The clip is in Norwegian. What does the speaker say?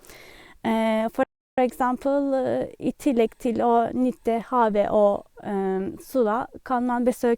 For eksempel, i tillegg til å nyte havet og sola, kan man besøke